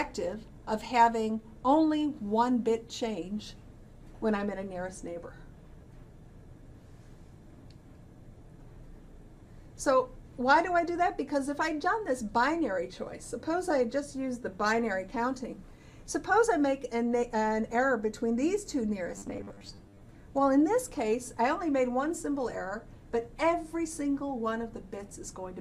objective of having only one bit change when I'm in a nearest neighbor. So why do I do that? Because if I'd done this binary choice, suppose I had just used the binary counting, suppose I make an, an error between these two nearest neighbors. Well, in this case, I only made one symbol error, but every single one of the bits is going to